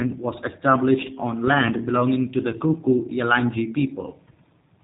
was established on land belonging to the Kuku-Yalanji people.